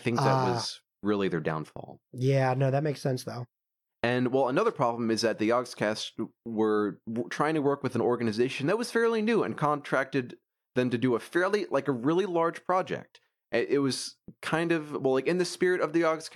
think that uh, was really their downfall. Yeah, no, that makes sense though. And well, another problem is that the Yogscast were w- trying to work with an organization that was fairly new and contracted them to do a fairly like a really large project it was kind of well like in the spirit of the Yogscast,